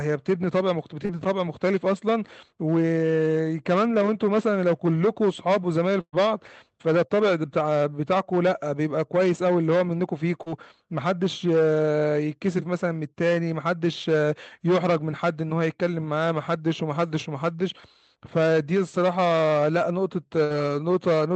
هي بتبني طابع مخت... بتدي طابع مختلف اصلا وكمان لو انتوا مثلا لو كلكم صحاب وزمايل في بعض فده الطبع ده بتاع بتاعكوا لا بيبقى كويس قوي اللي هو منكم فيكوا محدش آه، يتكسف مثلا من التاني محدش آه، يحرج من حد ان هو يتكلم معاه محدش ومحدش ومحدش فدي الصراحة لا نقطة آه، نقطة نقطة